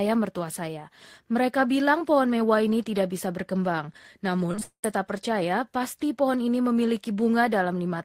ayah mertua saya. Mereka bilang pohon mewah ini tidak bisa berkembang. Namun saya tetap percaya pasti pohon ini memiliki bunga dalam lima